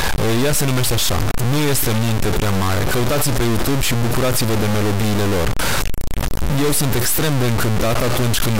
ea se numește așa, Nu este munte prea mare. Căutați pe YouTube și bucurați-vă de melodiile lor. Eu sunt extrem de încântat atunci când